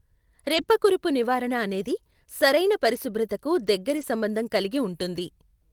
రెప్పకురుపు నివారణ అనేది సరైన పరిశుభ్రతకు దగ్గరి సంబంధం కలిగి ఉంటుంది.